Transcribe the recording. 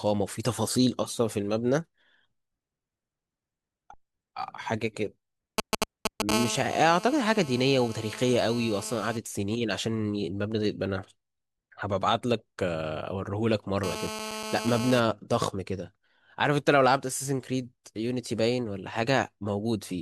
ضخامه وفي تفاصيل اصلا في المبنى آه، حاجه كده مش ع- اعتقد حاجه دينيه وتاريخيه قوي واصلا قعدت سنين عشان ي- المبنى ده يتبنى هبقى ابعت لك آه، اوريهولك مره كده لا مبنى ضخم كده عارف انت لو لعبت اساسن كريد يونيتي باين ولا حاجه موجود فيه